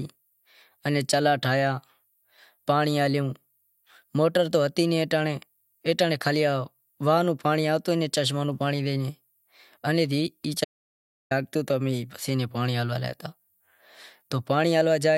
پانڑی ہلیو ، موٹر تو ہتی نیں پانڑی ہالوا جائے